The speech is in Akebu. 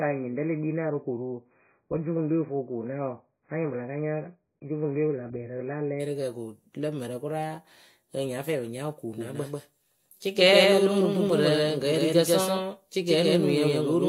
kanyɩŋ rɛ le kpii naa rɨ koru wǝ jufuŋɖɨ we vʊ kuna wɔɔ anyɩŋ pɨla ka nya jufuŋɖɨwe pɨla kpɛrɨ la kɨlɛrɩkǝ rɨ lǝ mǝrǝ kʊra kɨ pɨ nya fɛ pɨ nya wjkuunakpǝ. Cɩkɛɛ lóo ru mɨ dumurǝ gǝ erikǝ sɔŋ. cɩkɛɛ nunuŋyǝ ŋwɨ lóo ru